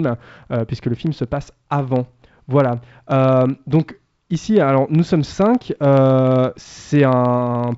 euh, puisque le film se passe avant. Voilà. Euh, donc ici, alors nous sommes cinq. c'est un